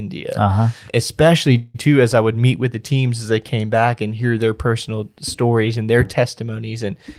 India. Uh-huh. Especially too, as I would meet with the teams as they came back and hear their personal stories and their testimonies, and